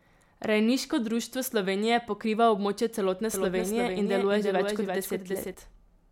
Rejniško društvo Slovenije pokriva območje celotne Slovenije in deluje že več kot deset let.